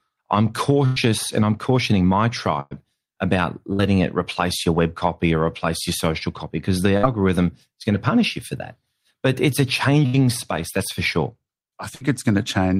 I'm cautious and I'm cautioning my tribe about letting it replace your web copy or replace your social copy because the algorithm is going to punish you for that. But it's a changing space, that's for sure. I think it's going to change